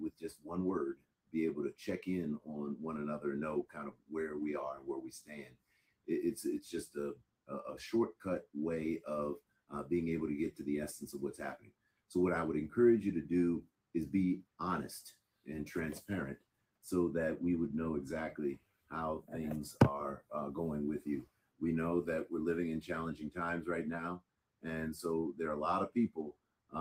with just one word, be able to check in on one another and know kind of where we are and where we stand. It, it's it's just a a, shortcut way of uh, being able to get to the essence of what's happening. So what I would encourage you to do is be honest and transparent so that we would know exactly how things are uh, going with you. We know that we're living in challenging times right now. And so there are a lot of people